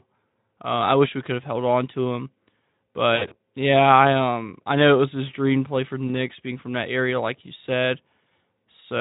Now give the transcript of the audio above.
Uh, I wish we could have held on to him, but yeah, I um I know it was his dream play for the Knicks, being from that area, like you said.